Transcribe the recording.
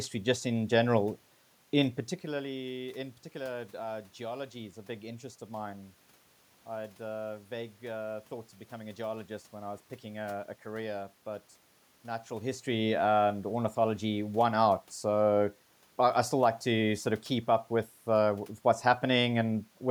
history, just in general in particularly in particular, uh, geology is a big interest of mine. I had uh, vague uh, thoughts of becoming a geologist when I was picking a, a career, but natural history and ornithology won out. So I, I still like to sort of keep up with, uh, with what's happening. And when